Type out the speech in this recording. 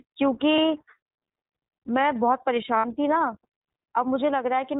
क्योंकि मैं बहुत परेशान थी ना अब मुझे लग रहा है कि मैं